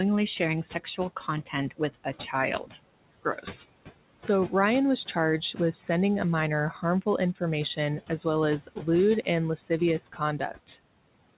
sharing sexual content with a child. Gross. So, Ryan was charged with sending a minor harmful information as well as lewd and lascivious conduct.